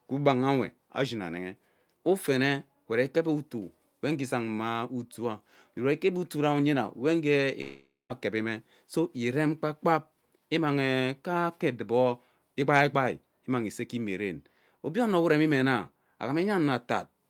ke ubeawe ashini enehe ufene uree ikep utuui wengh igha utuu uree ikep utuu rai onyima wenghe akevi nne so irem mgba kpab immanghe kaeke odubo ee egbai gbai immang ese gee imeren obie ono we uremime nna agham enya ano atad